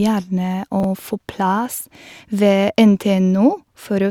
gjerne å få plass ved NTNU for å